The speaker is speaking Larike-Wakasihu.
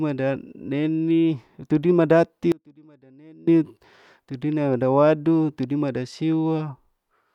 hutudimadaneni, hutudimadatiu, hutudinadawadu, hutudimadasiwa